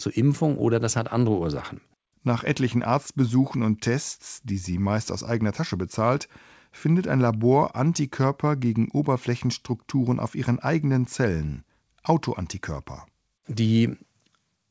zur Impfung oder das hat andere Ursachen. Nach etlichen Arztbesuchen und Tests, die sie meist aus eigener Tasche bezahlt, findet ein Labor Antikörper gegen Oberflächenstrukturen auf ihren eigenen Zellen. Autoantikörper. Die